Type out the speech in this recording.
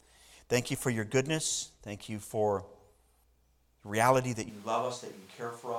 Thank you for your goodness. Thank you for the reality that you love us, that you care for